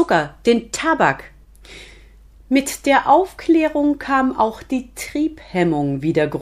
Zucker, den Tabak. Mit der Aufklärung kam auch die Triebhemmung wieder